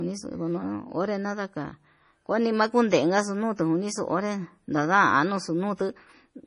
unixo ono onré nadaka konen mankunengaxun otunixo onré nada'a nuxuu nutu.